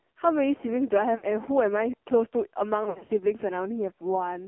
how many siblings do I have and how am I close to among my siblings when I'm only have one